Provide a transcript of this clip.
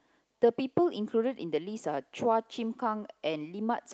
the people included in the list are Chua Chim Kang and Limat